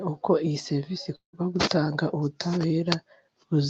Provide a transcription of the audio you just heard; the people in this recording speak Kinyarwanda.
uko iyi serivisi ikorwa gutanga ubutabera